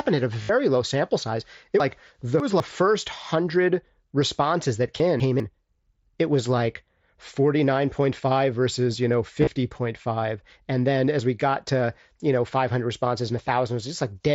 at a very low sample size. It was like the first hundred responses that came in, it was like 49.5 versus, you know, 50.5. And then as we got to, you know, 500 responses and 1,000, it's just like dead